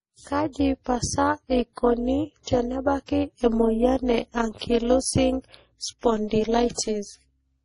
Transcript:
Kaji pasa eikoni tenebaki emoyian e ankylosing spondylitis?